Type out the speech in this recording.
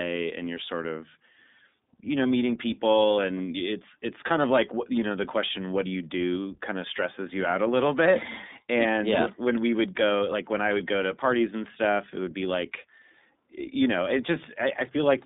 LA and you're sort of you know meeting people and it's it's kind of like you know the question what do you do kind of stresses you out a little bit and yeah. when we would go like when i would go to parties and stuff it would be like you know it just i, I feel like